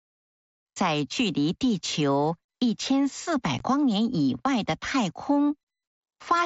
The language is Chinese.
在距离地球一千四百光年以外的太空，发